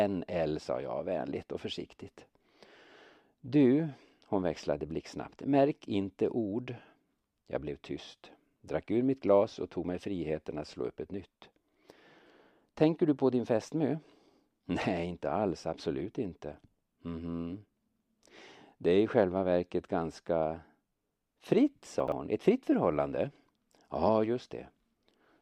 FNL, sa jag vänligt och försiktigt. Du, hon växlade blicksnabbt, märk inte ord. Jag blev tyst drack ur mitt glas och tog mig friheten att slå upp ett nytt. Tänker du på din fästmö? Nej, inte alls, absolut inte. Mm -hmm. Det är i själva verket ganska fritt, sa hon. Ett fritt förhållande. Ja, just det.